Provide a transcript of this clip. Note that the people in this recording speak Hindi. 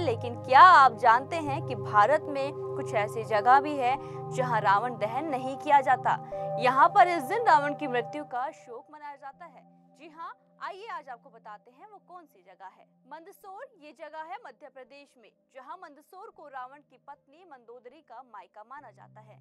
लेकिन क्या आप जानते हैं कि भारत में कुछ ऐसी जगह भी है जहां रावण दहन नहीं किया जाता यहाँ पर इस दिन रावण की मृत्यु का शोक मनाया जाता है जी हाँ आइए आज आपको बताते हैं वो कौन सी जगह है मंदसौर ये जगह है मध्य प्रदेश में जहाँ मंदसौर को रावण की पत्नी मंदोदरी का मायका माना जाता है